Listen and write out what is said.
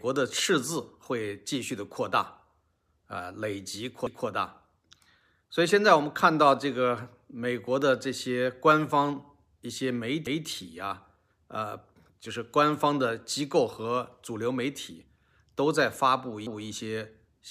国的赤字会继续的扩大，啊，累积扩大，所以现在我们看到这个美国的这些官方一些媒体呀，呃，就是官方的机构和主流媒体，都在发布一些